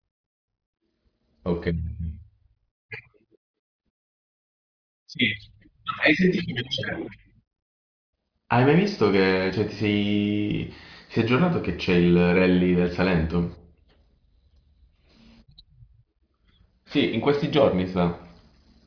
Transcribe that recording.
Ok. Sì. Hai sentito che c'è? Hai mai visto che, cioè, ti sei, si è aggiornato che c'è il rally del Salento? Sì, in questi giorni sta.